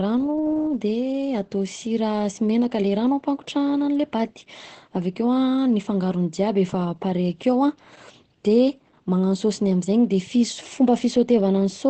rano de atao sira sy menaka le rano ampangotrahana anle paty, avekeo an ny fangarony jiaby efa pare akeo an, De magnano saosiny am'zegny, de fomba fisôtevana ny